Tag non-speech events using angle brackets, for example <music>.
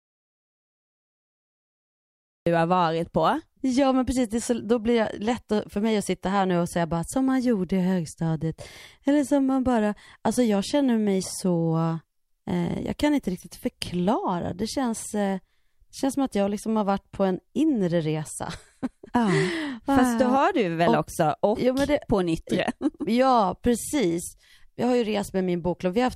du har varit på? Ja men precis, så, då blir det lätt för mig att sitta här nu och säga bara som man gjorde i högstadiet. Eller som man bara, alltså jag känner mig så, eh, jag kan inte riktigt förklara. Det känns, eh, känns som att jag liksom har varit på en inre resa. Ja. <laughs> Fast då har du väl och, också, och jo, det, på en yttre. ja, precis jag har ju rest med min bokklubb, vi har haft